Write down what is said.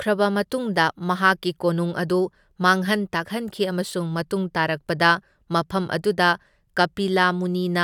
ꯇꯨꯈ꯭ꯔꯕ ꯃꯇꯨꯡꯗ ꯃꯍꯥꯛꯀꯤ ꯀꯣꯅꯨꯡ ꯑꯗꯨ ꯃꯥꯡꯍꯟ ꯇꯥꯛꯍꯟꯈꯤ ꯑꯃꯁꯨꯡ ꯃꯇꯨꯡ ꯇꯥꯔꯛꯄꯗ ꯃꯐꯝ ꯑꯗꯨꯗ ꯀꯄꯤꯂꯥ ꯃꯨꯅꯤꯅ